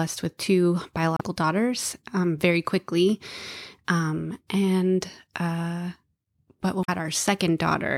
blessed with two biological daughters um, very quickly. Um, and, uh, but when had our second daughter,